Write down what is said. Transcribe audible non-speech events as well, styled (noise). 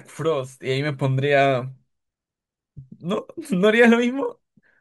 Frost y ahí me pondría... ¿No? (laughs) ¿No harías lo mismo?